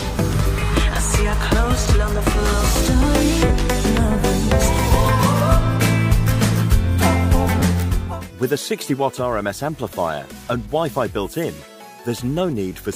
a 60 watt RMS amplifier and Wi Fi built in, there's no need for